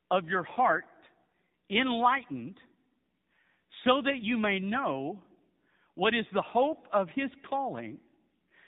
of your heart enlightened, so that you may know what is the hope of his calling,